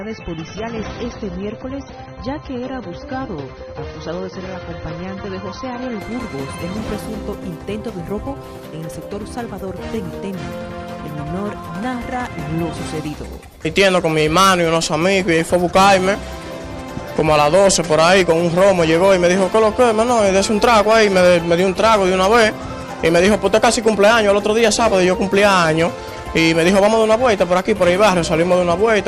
policiales este miércoles ya que era buscado, acusado de ser el acompañante de José Ariel Burgos en un presunto intento de robo en el sector Salvador Tenitén. El menor narra lo sucedido. Entiendo con mi hermano y unos amigos y ahí fue a buscarme como a las 12 por ahí con un romo llegó y me dijo, ¿qué lo que, hermano? Y de un trago ahí, me, me dio un trago de una vez. Y me dijo, puta pues casi cumpleaños, el otro día sábado yo cumplía años. Y me dijo, vamos de una vuelta por aquí, por ahí barrio. Salimos de una vuelta